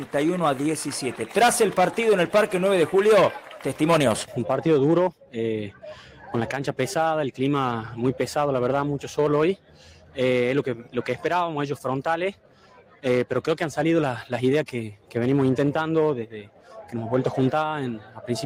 41 a 17. Tras el partido en el Parque 9 de Julio, testimonios. Un partido duro, eh, con la cancha pesada, el clima muy pesado, la verdad, mucho sol hoy. Eh, lo, que, lo que esperábamos, ellos frontales. Eh, pero creo que han salido las, ideas que, venimos intentando desde que nos hemos vuelto a juntar a principios